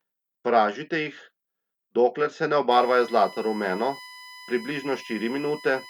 Pražite jih, dokler se ne obarvajo zlato rumeno, približno štiri minute,